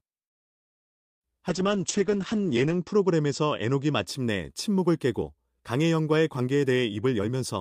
하지만 최근 한 예능 프로그램에서 에녹이 마침내 침묵을 깨고 강혜연과의 관계에 대해 입을 열면서